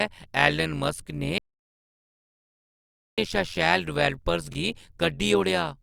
Elon Musk ने शा शैल डेवलपर्स गी कड्ढी ओड़ेआ ।